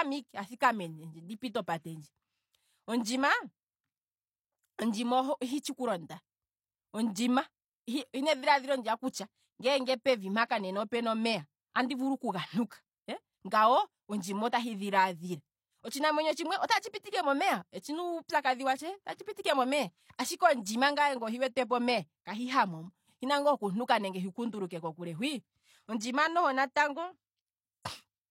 ike athika menendje ndi pite opate ndji, ondjima, ondjima ohitshi okulonda, ondjima ohina edhilaadhilo ndiya kutya, ngeenge pevi mpaka nena opena omeya, andi vulu okuga ntuka, ondjima ahi dhilaadhila, otshinamwenyo tshimwe otatshi piti ike momeya, otshina uupyakadhi watshee, ashike ondjima ngeenge ohi wetepo omeya, ka hi hamo mo, ohina ngaa okuntuka nenge hi kunduluke kokule hwi,